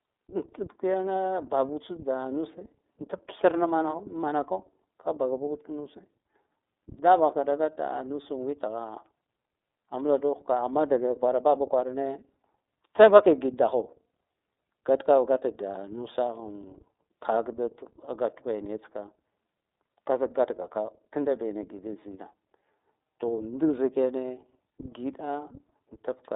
be tsudda nuge an tibk thrna “manaho-manako ka baka buguɗ nuse da baka da gata nusan witgha abladukhka amma daga bara baba kwarana tsavake giɗdakho kadkava gata da nusaghan tkhakhad gatuwe niyatska ka zik gatgaka kanda bena giɗa zine to ndik zikene ngiɗa an tabka